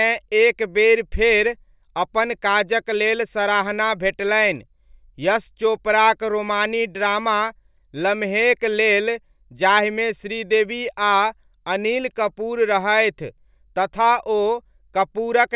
एक बेरि फेर अपन काजक लेल सराहना भेटलनि यश चोपड़ाक रोमानी ड्रामा लम्हेक लेल जाहिमे श्रीदेवी आ अनिल कपूर रहथि तथा ओ कपूरक